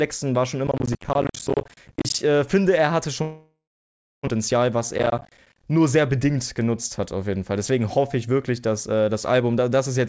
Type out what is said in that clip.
flexen, war schon immer musikalisch so. Ich äh, finde, er hatte schon Potenzial, was er nur sehr bedingt genutzt hat auf jeden Fall. Deswegen hoffe ich wirklich, dass äh, das Album, da, dass es jetzt